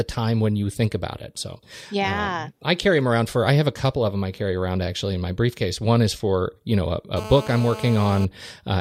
time when you think about it. So, yeah, um, I carry them around for, I have a couple of them I carry around actually in my briefcase. One is for, you know, a, a book I'm working on, uh,